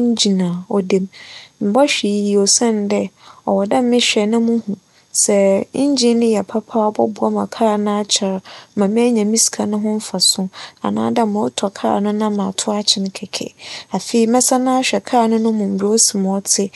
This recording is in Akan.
engine a ͻda mu. Mobͻhwɛ iyi osiandɛ ͻwͻ dɛ mehwɛ na muhu sɛ engine no yɛ papa a ͻbͻboa ma kaar no akyɛr ma menya me sika no ho mfaso anaa dɛ morotͻ kaar no na matow akyen kɛkɛ. Afei, mɛsan ahwɛ kaar no no mu mbrɛ osi ma ͻtse